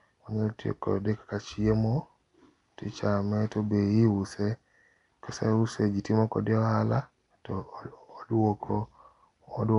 ,inyalo tiyo kode kaka chiemo tichame tobe iuse. Koseuse jii timo kode ohala toduoko